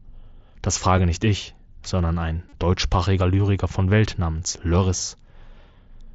Das frage nicht ich, sondern ein deutschsprachiger Lyriker von Welt namens Lörres.